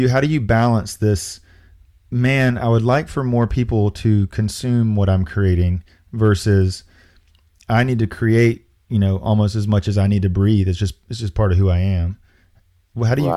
How do you balance this? Man, I would like for more people to consume what I'm creating versus I need to create, you know, almost as much as I need to breathe. It's just it's just part of who I am. Well, how do you